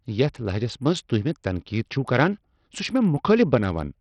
یتھ لہجس منٛز تہۍ مےٚ تنقید چھوٕ کران سہ چھ مےٚ مخٲلف بناوان۔